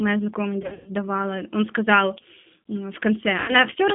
моя знакомая недавно сдавала, он сказал, в конце. Она все